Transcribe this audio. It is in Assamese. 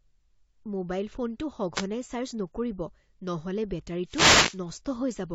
মোবাইল ফোনটো সঘনাই চাৰ্জ নকৰিব নহ'লে বেটাৰীটো নষ্ট হৈ যাব।